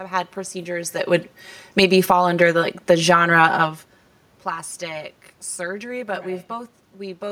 had procedures that would maybe fall under the, like the genre of plastic surgery. But right. we've both we